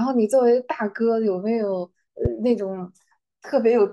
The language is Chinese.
后你作为大哥，有没有呃那种特别有